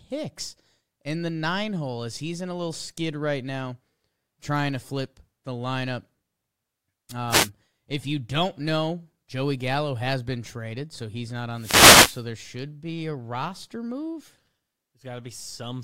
Hicks in the nine hole as he's in a little skid right now, trying to flip the lineup. Um, if you don't know, Joey Gallo has been traded, so he's not on the team. So there should be a roster move. There's got to be something,